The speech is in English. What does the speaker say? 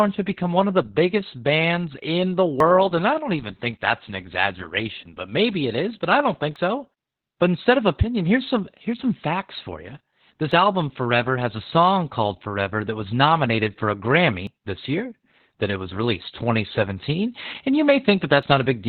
Orange have become one of the biggest bands in the world. And I don't even think that's an exaggeration, but maybe it is, but I don't think so. But instead of opinion, here's some, here's some facts for you. This album, Forever, has a song called Forever that was nominated for a Grammy this year that it was released 2017. And you may think that that's not a big